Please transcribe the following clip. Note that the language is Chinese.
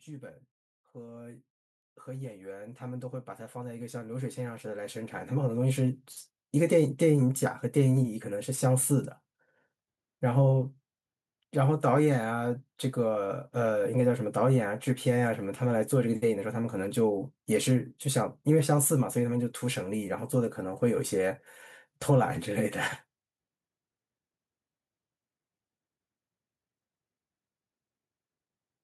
剧本和和演员，他们都会把它放在一个像流水线上似的来生产。他们很多东西是一个电影电影甲和电影乙可能是相似的。然后，然后导演啊，这个呃，应该叫什么导演啊、制片呀什么，他们来做这个电影的时候，他们可能就也是就想，因为相似嘛，所以他们就图省力，然后做的可能会有一些 偷懒之类的。